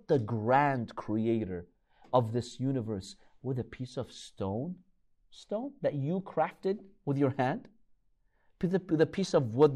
the grand creator of this universe with a piece of stone, stone that you crafted with your hand, the, the piece of wood